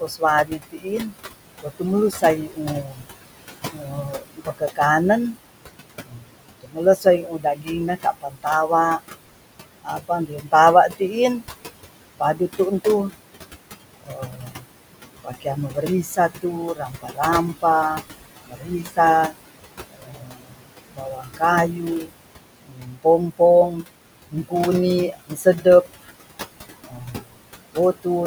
babi tiin wotungmulu saimo e pepengkanen tungmelosai tudagingna kapantawa apa jo watiin padu tuntu pakeyan norisatu rampa-rampa merisa bawang kayu pom-pom mengkuni angsedep wotu